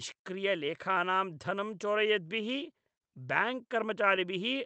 निष्क्रियलेखानां धनं चोरयद्भिः ब्याङ्क् कर्मचारिभिः